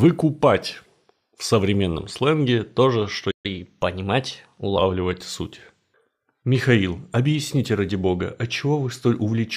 Выкупать в современном сленге то же, что и понимать, улавливать суть. Михаил, объясните ради бога, отчего вы столь